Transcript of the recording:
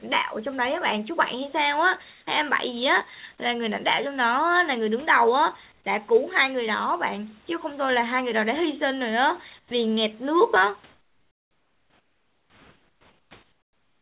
đạo ở trong đấy á bạn, chú Bảy hay sao á, hay em Bảy gì á, là người lãnh đạo trong đó á, là người đứng đầu á, đã cứu hai người đó bạn, chứ không thôi là hai người đó đã hy sinh rồi á, vì nghẹt nước á,